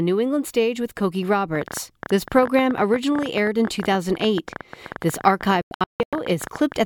New England Stage with Cokie Roberts. This program originally aired in 2008. This archived audio is clipped at